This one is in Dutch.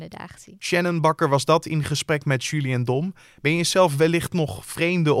dagen zien. Shannon Bakker was dat in gesprek met Julian Dom. Ben je zelf wellicht nog vreemde